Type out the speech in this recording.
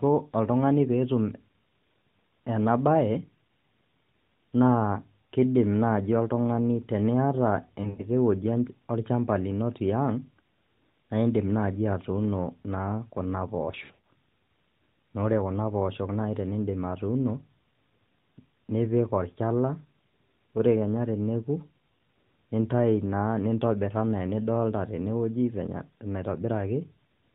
oltung'ani pee etum ena baye naa kiidim naaji oltung'ani, teniata enkiti wueiji olchamba lino tiang' naa iindim naaji atuuno naa kuna poosho, naa ore kuna poosho naaji teniidip atuuno nipik olchala ore kenya teneoku nintayu naa nintobirr enaa enidolita tenewueji venye nitobiraki